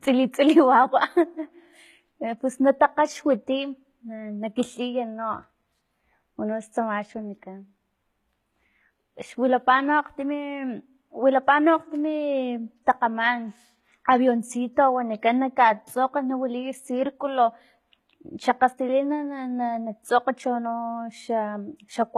tsili tsili wawa pus natakgaxwitiy na- na kilhiya no unoxla tsama wanikan xwilapa no akgtimi wilapa no akgtimi takgaman avioncito wanikan nakatsokgiliy circulo xa kgastilil na na tsokg noxa xa